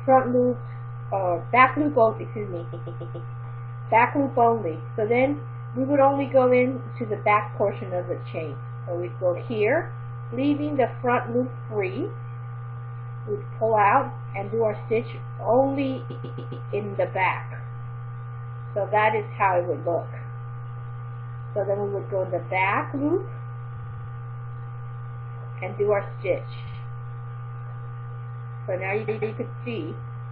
front loop or uh, back loop only, excuse me, back loop only. So then we would only go in to the back portion of the chain. So we'd go here, leaving the front loop free. We'd pull out and do our stitch only in the back. So that is how it would look. So then we would go in the back loop and do our stitch. So now you can see